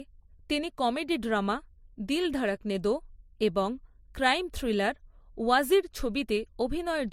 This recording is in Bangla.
তিনি কমেডি ড্রামা 'দিল ধড়কনে দো' এবং ক্রাইম থ্রিলার 'ওয়াজির' ছবিতে অভিনয়ের